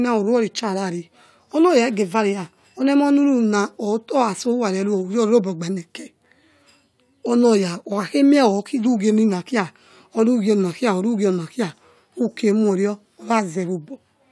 uruori charare onoya okhakeje vare ha oniemoh nuruna or oraso urareu uyo robogbanekhe onoya okhakhemie orugie emina khe urugie ona khi orugie ma kia ukie murio orazeobo